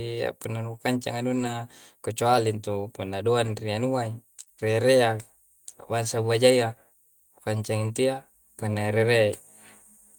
ko'no nu kanca anu'na kocuali ntu penaduan rianua'i, re' reang kawasa wajaya kukanceng tya rere